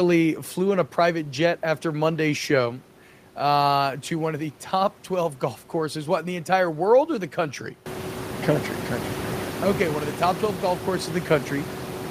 flew in a private jet after Monday's show uh, to one of the top 12 golf courses. What in the entire world or the country? Country, country, country. Okay, one of the top 12 golf courses in the country